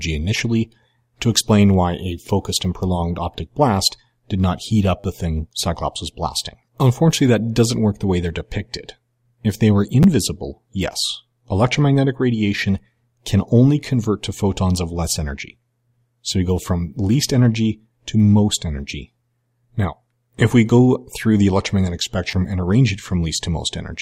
initially, to explain why a focused and prolonged optic blast did not heat up the thing Cyclops was blasting. Unfortunately, that doesn't work the way they're depicted. If they were invisible, yes. Electromagnetic radiation can only convert to photons of less energy. So we go from least energy to most energy. Now, if we go through the electromagnetic spectrum and arrange it from least to most energy,